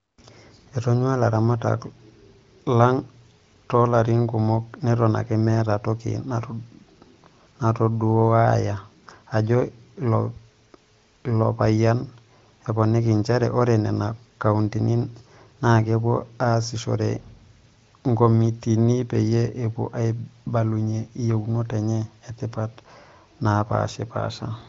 "Etonyua laramatak lang' too larini kumok neton ake meeta toki naitoduaya," ejo ilopayian, eponiki njere ore nena kauntini naakepuo aasishore nkomitiini peyia epuo aibalunye iyieunoto enye e tipat naapashipasha.